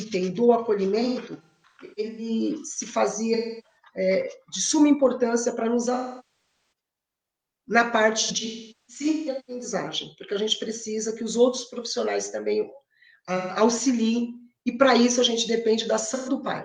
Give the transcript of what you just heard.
item do acolhimento, ele se fazia é, de suma importância para nos na parte de ensino e aprendizagem, porque a gente precisa que os outros profissionais também ah, auxiliem, e para isso a gente depende da ação do pai,